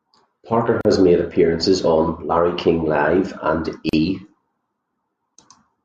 Parker has made appearances on "Larry King Live" and E!